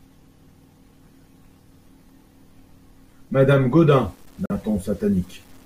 Madame Gaudin , d'un ton satanique.